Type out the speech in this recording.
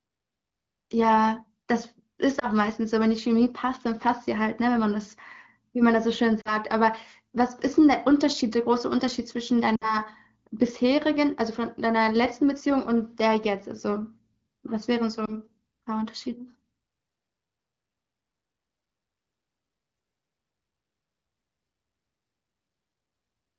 Ja, das ist auch meistens so, wenn die Chemie passt, dann passt sie halt, ne, wenn man das, wie man das so schön sagt. Aber was ist denn der Unterschied, der große Unterschied zwischen deiner bisherigen, also von deiner letzten Beziehung und der jetzt? Also, was wären so ein paar Unterschiede?